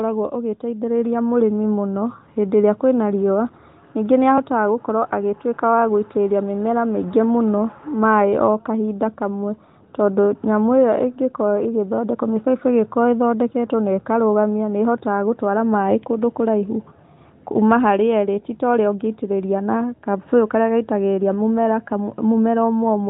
ũkoragwo ũgĩteithĩrĩria mũrĩmi mũno, hĩndĩ ĩrĩa kwĩna riũa. Ningĩ nĩ ahotaga gũkorwo agĩtuĩka wa gũitĩrĩria mĩmera mĩingĩ maĩ o kahinda kamwe. Tondũ nyamũ ĩyo ĩgĩkorwo ĩgĩthondekwo, mĩbaibũ ĩngĩkorwo ĩthondeketwo na ĩkarũgamio, nĩ ĩhotaga gũtwara maĩ kũndũ kũraihu kuuma harĩ ĩrĩ. Ti ta ũrĩa ũngĩitĩrĩria na kabũyũ karĩa gaitagĩrĩria mũmera mũmera ũmwe ũmwe.